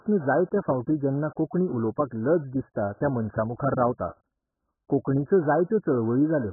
जायत्या फावटी जेन्ना कोंकणी उलोवपाक लज दिसता त्या मनशा मुखार रावता. कोंकणीच्यो जायत्यो चळवळी जाल्यो